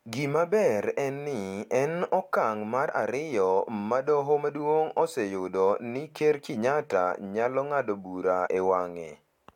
Gima ber en ni, en okang’ mar ariyo ma Doho Maduong’ oseyudo ni Ker Kenyatta nyalo ng’ado bura e wang’e.